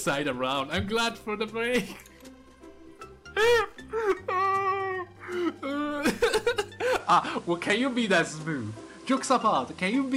side around. I'm glad for the break. ah, well, can you be that smooth? Jokes apart, can you be